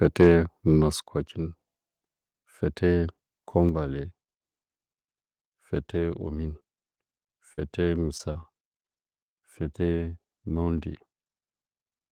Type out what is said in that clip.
fətə maskwatin fətə kwanggwalə, fətə omin, fətə mɨsa fətə moundə